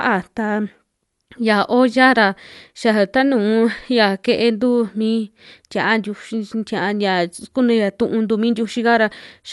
kuaa ta ya olla, ta xia tanuu ya ke'entu mi tia'a ntiux tia'a ya kun ya tu'untu mi ntiuxi'ka ra